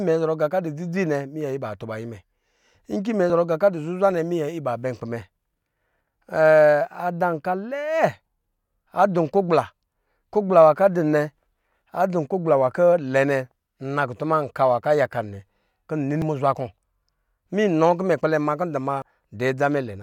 imɛ zɔrɔ nga kɔ adɔ dzidzi nɛ, minyɛ iban tuba nyi mɛ nkɔ imɛ zɔrɔ nga kɔ adɔ zuzwa nɛ minyɛ iban bɛ nkpi mɛ adanka lɛɛ, adɔ kugbla, ku gbla nwa kɔ adɔn nɛ, adɔ kugbla nwa kɔ lɛnɛ nna kutuma nka nwa kɔ ayaka n nɛ n dɔ np muzwa kɔ minɔ kɔ ndɔ ma dɔ adza mɛ lɛ na,